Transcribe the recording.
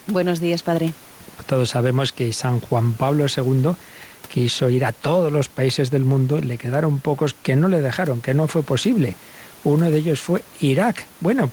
Buenos días, padre todos sabemos que San Juan Pablo II quiso ir a todos los países del mundo y le quedaron pocos que no le dejaron, que no fue posible. Uno de ellos fue Irak. Bueno,